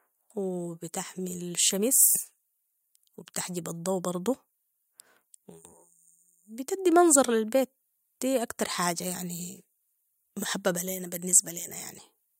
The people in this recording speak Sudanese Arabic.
وبتحمي الشمس وبتحجيب الضوء برضو بتدي منظر للبيت دي أكتر حاجة يعني محببة لينا بالنسبة لينا يعني